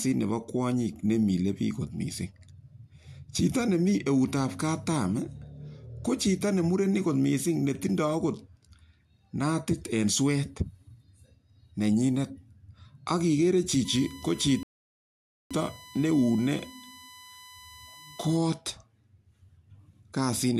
nepo kwonyik ne mile piik missing'. Chito nemi keut ap katam ko chito ne murenik kot missing' ne tindai akot natit en suet ne nyinet ak ikere chichitok ko chito ne iune suet kot, kasit